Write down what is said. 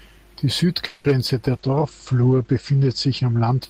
Die Südgrenze der Dorfflur befindet sich am